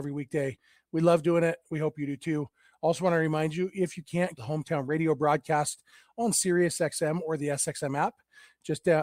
every weekday. We love doing it. We hope you do too. Also, want to remind you if you can't hometown radio broadcast on SiriusXM or the SXM app. Just